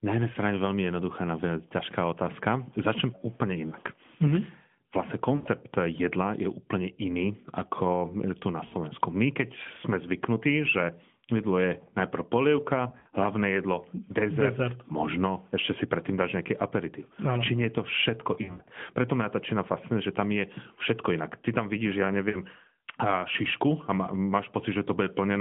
na jednej strane veľmi jednoduchá, na ťažká otázka. Začnem úplne inak. Mm-hmm vlastne koncept jedla je úplne iný ako tu na Slovensku. My keď sme zvyknutí, že jedlo je najprv polievka, hlavné jedlo, dezert, dezert. možno ešte si predtým dáš nejaký aperitív. Ano. V Číne je to všetko inak. Preto mňa tá Čína fascinuje, že tam je všetko inak. Ty tam vidíš, ja neviem, a šišku a máš pocit, že to bude plnené